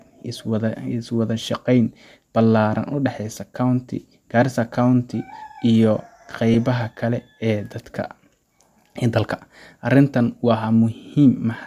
iyo wada shaqayn ballaaran oo u dhexeeya Garissa County iyo qeybaha kale ee dalka. Arrintani waa muhiim maxaa